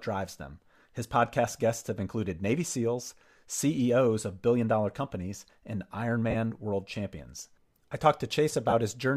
drives them. His podcast guests have included Navy SEALs, CEOs of billion dollar companies, and Ironman world champions. I talked to Chase about his journey